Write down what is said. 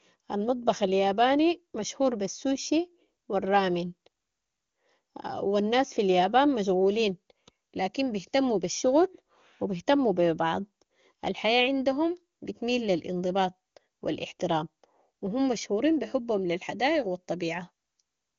المطبخ الياباني مشهور بالسوشي والرامين والناس في اليابان مشغولين لكن بهتموا بالشغل وبهتموا ببعض الحياة عندهم بتميل لى الانضباط والاحترام وهم مشهورين بحبهم للحدايق والطبيعة